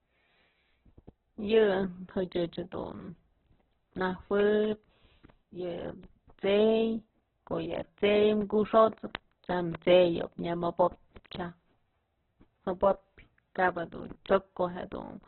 Yë ëch dun najuëb yë t'sey ko'o yë t'sey kuxot'sëp tyam t'sey ob nyamëbob tyaj mobop kap jedun chyok ko'o jedun